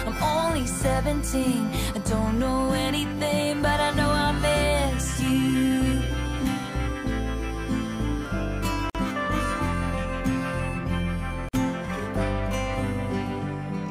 I'm only 17, I don't know anything, but I know I miss you.